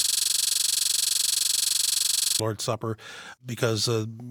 Lord's Supper, because uh,